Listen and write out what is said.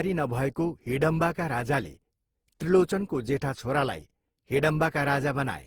नभएको हिडम्बाका राजाले त्रिलोचनको जेठा छोरालाई हिडम्बाका राजा बनाए।